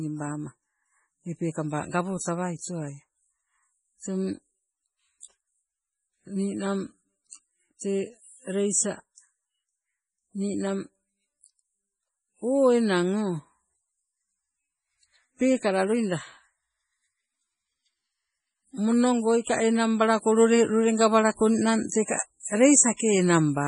bama tei peekaba gawotawai towai. Teng ninang tee leisa ninang o enang o peekala loida monogoi ka enang balako lole gawalako ninang teka leisa enangbako